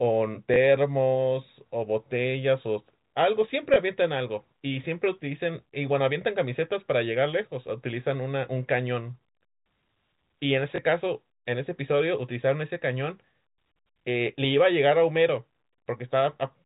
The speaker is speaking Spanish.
o termos o botellas o s- algo, siempre avientan algo y siempre utilizan, y cuando avientan camisetas para llegar lejos, utilizan una, un cañón. Y en ese caso, en ese episodio, utilizaron ese cañón, eh, le iba a llegar a Homero, porque estaba, ap-